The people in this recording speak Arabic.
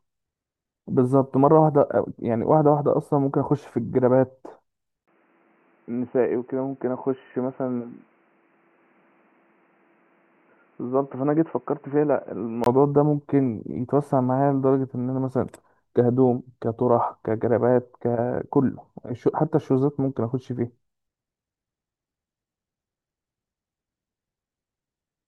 بالظبط مره واحده يعني واحده واحده اصلا ممكن اخش في الجرابات النسائي وكده ممكن اخش مثلا بالظبط فانا جيت فكرت فيها لا الموضوع ده ممكن يتوسع معايا لدرجه ان انا مثلا كهدوم كطرح كجرابات ككله الشو- حتى الشوزات ممكن اخش فيه